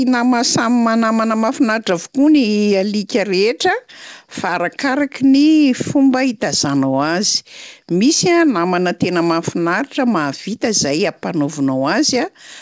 nama- samy ma- namana mahafinaritra avokoa ny alika rehetra fa arakaraky ny fomba itaizanao, misy a namana tena mahafinaritra mahavita zay ampanaovinao azy a